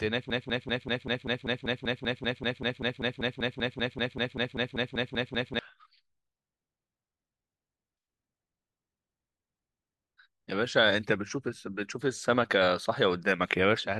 هناك يا باشا انت بتشوف الس... بتشوف السمكة صاحية قدامك يا باشا